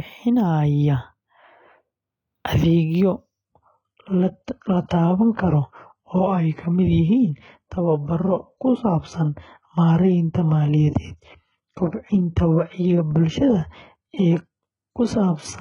bixinaya adeegyo la taaban karo oo ay ka mid yihiin tababarro ku saabsan maaraynta maaliyadeed, kobcinta wacyiga bulshada ee ku saabsan